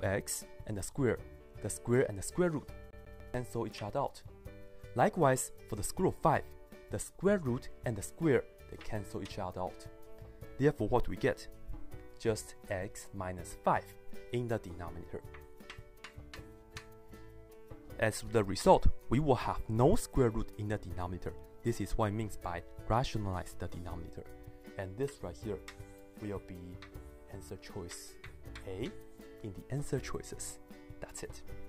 x and the square, the square and the square root cancel each other out. Likewise, for the square root of 5, the square root and the square, they cancel each other out. Therefore, what do we get? Just x minus 5 in the denominator. As the result, we will have no square root in the denominator. This is what it means by rationalize the denominator and this right here will be answer choice A in the answer choices. That's it.